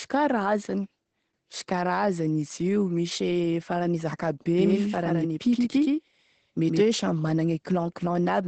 karazany, misy karazany izy io, misy e farany e zakabe, misy e farany pitiky; mety hoe samby manangny e clan clan' aby,